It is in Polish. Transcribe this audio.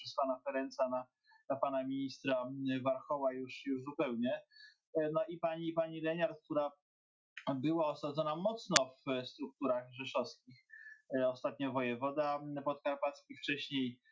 przez pana Ferenca na pana ministra y, Warchoła już, już zupełnie. E, no i pani, pani Leniart, która była osadzona mocno w e, strukturach rzeszowskich, e, ostatnio wojewoda podkarpacki, wcześniej